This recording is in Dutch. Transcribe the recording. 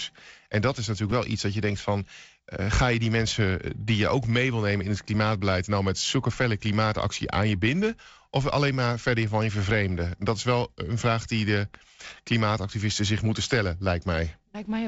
En dat is natuurlijk wel iets dat je denkt van... Eh, ga je die mensen die je ook mee wil nemen in het klimaatbeleid... nou met zulke felle klimaatactie aan je binden... of alleen maar verder van je vervreemden? Dat is wel een vraag die de klimaatactivisten zich moeten stellen, lijkt mij. Lijkt mij